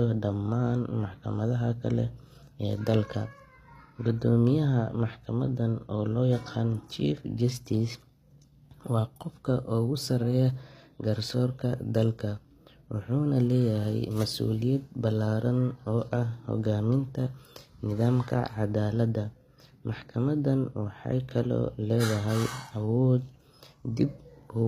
dhammaan maxkamadaha kale ee dalka. Guddoomiyaha maxkamaddan oo loo yaqaan Chief Justice, waa qofka ugu sarreeya garsoorka dalka, wuxuuna leeyahay mas’uuliyad ballaaran oo ah hogaaminta nidaamka caddaaladda. Maxkamaddan waxay kaloo leedahay awood ay dib ugu